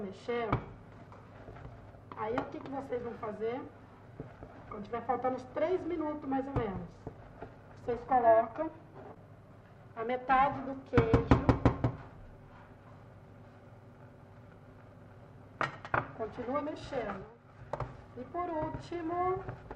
mexendo, aí o que, que vocês vão fazer? Quando tiver faltando uns 3 minutos mais ou menos, vocês colocam a metade do queijo continua mexendo. E por último,